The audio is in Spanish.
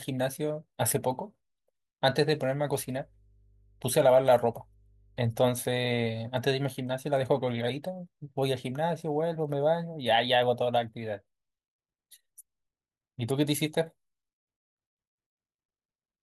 gimnasio, hace poco, antes de ponerme a cocinar, puse a lavar la ropa. Entonces, antes de irme al gimnasio la dejo colgadita, voy al gimnasio, vuelvo, me baño y ahí hago toda la actividad. ¿Y tú qué te hiciste?